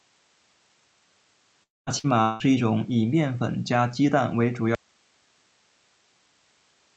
其马是一种以面粉加鸡蛋为主要